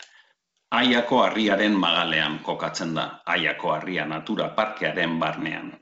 Aiako harriaren magalean kokatzen da, Aiako Harria natura parkearen barnean.